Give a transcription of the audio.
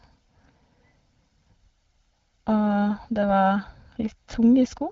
Og det var litt tunge sko.